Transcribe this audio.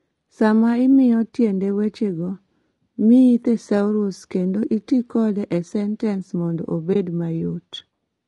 sama imiyo tiende wechego, miyi thesaurus kendo iti kode e sentens mondo obed mayot